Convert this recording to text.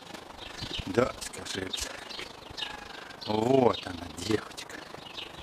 Да, скажи. Вот она, девочка.